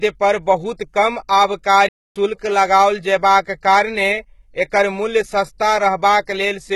मद्यपर बहुत कम आबकारी शुल्क लगाओल जयबाक कारणेँ एकर मूल्य सस्ता रहबाक लेल